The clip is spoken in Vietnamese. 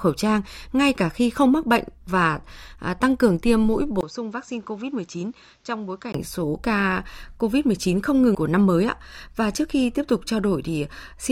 khẩu trang ngay cả khi không mắc bệnh và à, tăng cường tiêm mũi bổ sung vaccine COVID-19 trong bối cảnh số ca COVID-19 không ngừng của năm mới ạ. Và trước khi tiếp tục trao đổi thì xin